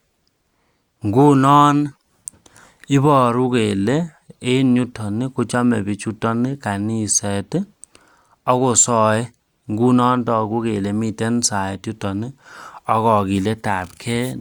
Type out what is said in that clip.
ngunon ibaru kele en yuton Kole tesetai tienwagik koraa chekelasu Jehova netororngunon ibaru kele en yuton kochame bichuton kanisa akosae ngunon tagu kele miten saet yuton akakilet ab gei